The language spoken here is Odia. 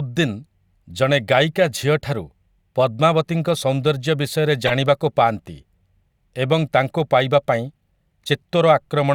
ଆଲାଉଦ୍ଦିନ୍‌, ଜଣେ ଗାୟିକା ଝିଅଠାରୁ ପଦ୍ମାବତୀଙ୍କ ସୌନ୍ଦର୍ଯ୍ୟ ବିଷୟରେ ଜାଣିବାକୁ ପାଆନ୍ତି ଏବଂ ତାଙ୍କୁ ପାଇବା ପାଇଁ ଚିତ୍ତୋର ଆକ୍ରମଣ